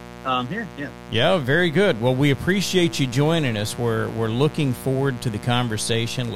um, here. Yeah. Yeah. Very good. Well, we appreciate you joining us. We're we're looking forward to the conversation.